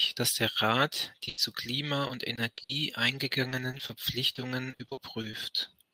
dass der Rat die zu Klima und Energie eingegangenen Verpflichtungen überprüft.